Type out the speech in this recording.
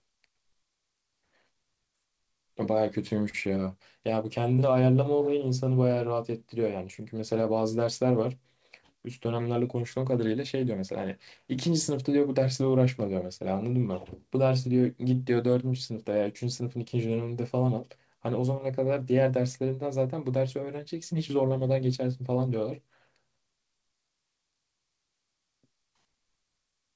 Baya kötüymüş ya. Ya bu kendini ayarlama olayı insanı baya rahat ettiriyor yani. Çünkü mesela bazı dersler var. üst dönemlerle konuştuğum kadarıyla şey diyor mesela hani ikinci sınıfta diyor bu dersle uğraşma diyor mesela anladın mı? Bu dersi diyor git diyor dördüncü sınıfta ya üçüncü sınıfın ikinci döneminde falan al. Hani o zamana kadar diğer derslerinden zaten bu dersi öğreneceksin hiç zorlamadan geçersin falan diyorlar.